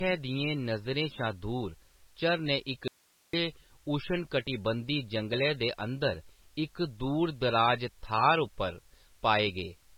दियें नजरें शा दूर, झरने इक उष्णकटिबंधी जंगलै दे अंदर इक दूरदराज थाह्‌‌‌र पर पाए गे।